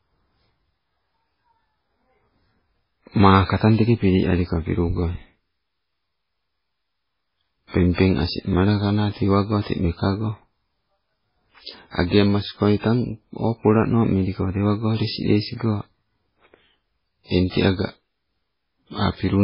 maka tang teke pili aliko. Pengpeng asing malakana tewago te mekago. Agee amasko tang o, polano meliko tewago lesles go a'. Eng te aga a' pilu